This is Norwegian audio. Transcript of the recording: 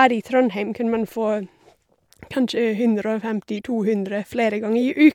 her i Trondheim kunne man få kanskje hundre og femti to hundre flere ganger i